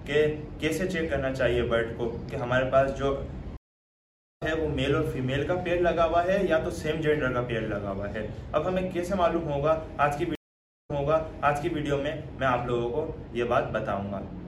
कि कैसे चेक करना चाहिए बर्ड को कि हमारे पास जो है वो मेल और फीमेल का पेड़ लगा हुआ है या तो सेम जेंडर का पेड़ लगा हुआ है अब हमें कैसे मालूम होगा आज की वीडियो में मैं आप लोगों को ये बात बताऊंगा